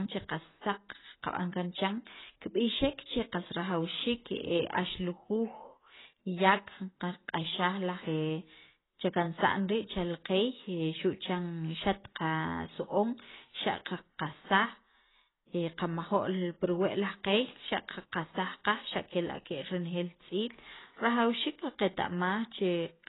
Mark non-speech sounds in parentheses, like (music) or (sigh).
che qas saq qab'an kaan chan, kib'ixek che qas rajawxiik axlujuuj yak qaqaq'ax laj (hesitation) chaknasa'n rii' chel qeey xu' chan xat qasu'on xa' qaqasaj, qamajo'l pi riwe' laj qeey xa' qaqasaj qaj xa' kela' ke'l renejeel tz'iil rajawxiik qaqeta'maj